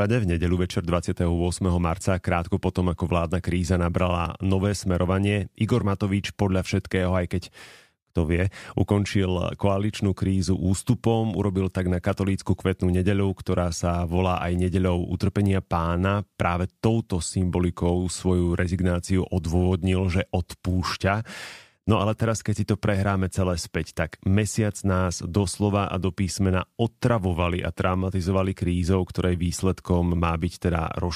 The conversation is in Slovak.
v nedelu večer 28. marca, krátko potom, ako vládna kríza nabrala nové smerovanie. Igor Matovič podľa všetkého, aj keď kto vie, ukončil koaličnú krízu ústupom, urobil tak na katolícku kvetnú nedeľu, ktorá sa volá aj nedeľou utrpenia pána. Práve touto symbolikou svoju rezignáciu odôvodnil, že odpúšťa. No ale teraz, keď si to prehráme celé späť, tak mesiac nás doslova a do písmena otravovali a traumatizovali krízou, ktorej výsledkom má byť teda